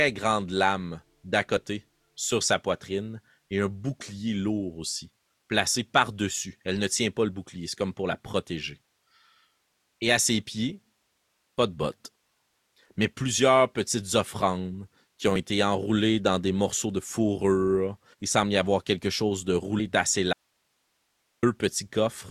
grande lame d'à côté sur sa poitrine et un bouclier lourd aussi, placé par-dessus. Elle ne tient pas le bouclier, c'est comme pour la protéger. Et à ses pieds, pas de bottes, mais plusieurs petites offrandes qui ont été enroulées dans des morceaux de fourrure, il semble y avoir quelque chose de roulé d'assez deux petits coffres